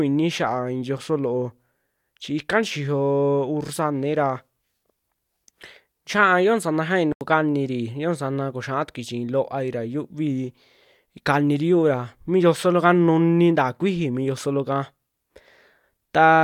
ini xiaa i'i yosoo loo chi ika ni xiyo urru sanai ra xia yo nuu sana xiaai tukukaniri, xio nu sana koo xia tukui chi looai ya yuviiri kaniri yuu ra, mi yosoo looka nuni ntaa kuixi mi yosoka, ta